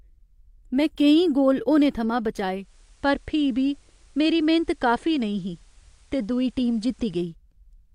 में केईं गोल होने थमां बचाए पर फ्ही बी, मेरी मेह्नत काफी नेईं ही ते दूई टीम जित्ती गेई।